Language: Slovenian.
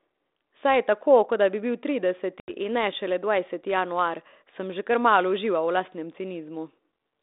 Saj je tako, kot da bi bil trideseti, in ne šele dvajseti januar, sem že kar malo užival v lastnem cinizmu.